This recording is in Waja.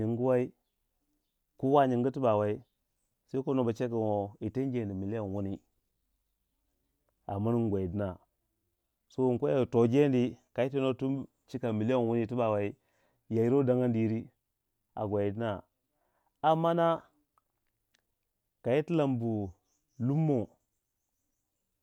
nyingu wei kowa nyingu tibak wei saiko nwo ba chekin yi ten jeendi million wuni a mirgu gwai dina so to jeendi ka yi teno chika ‎million wini tibak wei yayiri wei dangandi yiri a gwai dina ammana ka yi tilanbu lumo